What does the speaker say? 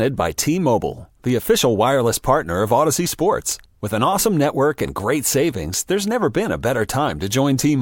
by T Mobile, the official wireless partner of Audacy Sports. With an awesome network and great savings, there's never been a better time to join T